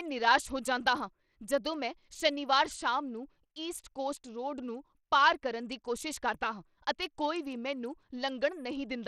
ਨਿਰਾਸ਼ ਹੋ ਜਾਂਦਾ ਹਾਂ ਜਦੋਂ ਮੈਂ ਸ਼ਨੀਵਾਰ ਸ਼ਾਮ ਨੂੰ ਈਸਟ ਕੋਸਟ ਰੋਡ ਨੂੰ ਪਾਰ ਕਰਨ ਦੀ ਕੋਸ਼ਿਸ਼ ਕਰਦਾ ਹਾਂ ਅਤੇ ਕੋਈ ਵੀ ਮੈਨੂੰ ਲੰਘਣ ਨਹੀਂ ਦਿੰਦਾ।